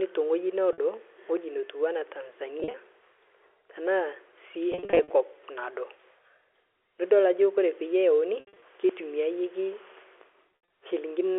tewueji niado ewueji naijio Tanzania naa sii enkae kop naado naa edol Edo teneyauni kitumia